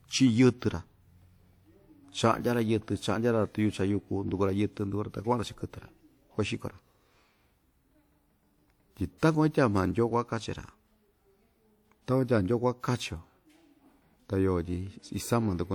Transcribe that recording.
chi'in yɨtɨ‑ra cha'ndya‑ra yɨtɨ cha'ndya‑ra tuyuchan yuku nduku‑ra yɨtɨ nduku‑ra ta kua'an‑ra chi'in kɨtɨ‑ra kuaxiko‑ra tyi takuan ityaa ma ndyoo ku'a kachi‑ra takuan tya ndyoo ku'a kachi‑yo ta yoo tyi isama ndukunu‑yo